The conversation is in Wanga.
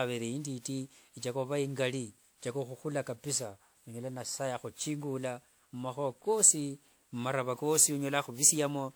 niyahabere inditi ichaka huba ingali, ichaka huhula kabisaa nonyola ahuchingula mumahuwa kosi, mumaraba kosi onyola ahubisiamo.